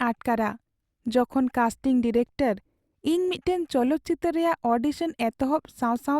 ᱟᱴᱠᱟᱨᱟ ᱡᱚᱠᱷᱚᱱ casting director ᱤᱧ ᱢᱤᱫᱴᱟᱝ ᱪᱚᱞᱚᱛ ᱪᱤᱛᱟᱹᱨ ᱨᱮᱭᱟᱜ ᱚᱰᱤᱥᱚᱱ ᱮᱛᱚᱦᱚᱵ ᱥᱟᱶ